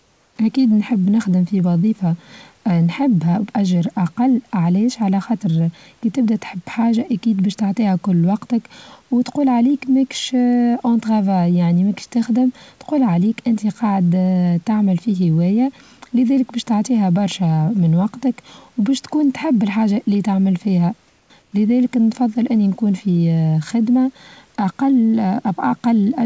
أكيد نحب نخدم في وظيفة نحبها بأچر أقل اعلاش على خاطر كي تبدأ تحب حاچة أكيد باش تعطيها كل وقتك وتقول عليك ماكش آآ أونتغافا يعني ماكش تخدم تقول عليك أنت قاعد آآ تعمل في هواية، لذلك باش تعطيها برشا من وقتك وبشوتكون تحب الحاچة اللي تعمل فيها، لذلك نفظل إني نكون في آآ خدمة أقل آآ بأقل